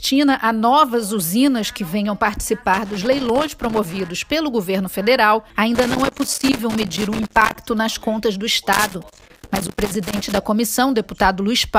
destina a novas usinas que venham participar dos leilões promovidos pelo governo federal, Ainda não é possível medir o impacto nas contas do Estado, mas o presidente da comissão, deputado Luiz